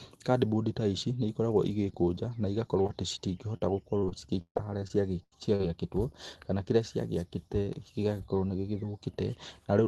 cardboard ta ici nĩ ikoragwo igĩgĩkũnja na igakorwo atĩ citingĩhota gũkorwo cigĩikara harĩa ciagĩakĩtwo, kana kĩrĩa ciagĩakĩte gĩgagĩkorwo nĩ gĩgĩthũkite, na rĩu